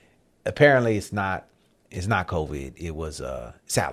apparently it's not, it's not COVID. It was, uh, it's